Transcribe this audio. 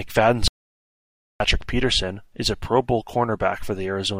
McFadden's Patrick Peterson, is a Pro Bowl cornerback for the Arizona